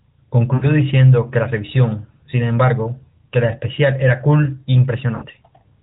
Concluyó diciendo que la revisión, sin embargo, que la especial era "cool" y "impresionante".